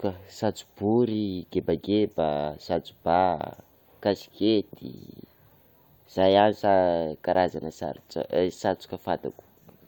satrobory, gebageba, satroba, kasikety, zay ihany sa karazana sarot- satroka fantatro.